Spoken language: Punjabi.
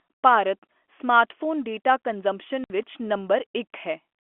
ਭਾਰਤ ਸਮਾਰਟਫੋਨ ਡੇਟਾ ਕੰਜ਼ੰਪਸ਼ਨ ਵਿੱਚ ਨੰਬਰ ਇੱਕ ਹੈ।